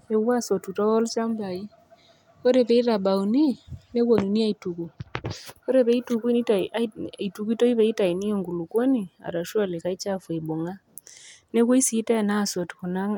epuoi aasotu tolchambai, ore pee eitabauni nepuonuni aituku, ore pee eitukui, eitukitoi pee eitayuni enkulukuoni arashu olikai chafu oibung'a. Nepuoi sii teena aasot